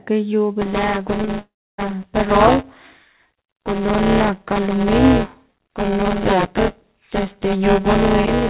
yu be lë guꞌn perol, gununa nak aluminio, gunu lëꞌkga este yu guꞌn win lëꞌkga